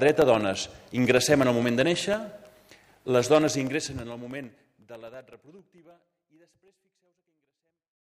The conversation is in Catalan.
dreta, dones. Ingressem en el moment de néixer, les dones ingressen en el moment de l'edat reproductiva i després fixeu-vos que ingressem